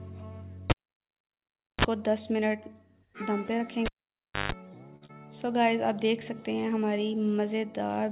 इसको 10 मिनट दम पे रखेंगे सो so गाइस आप देख सकते हैं हमारी मज़ेदार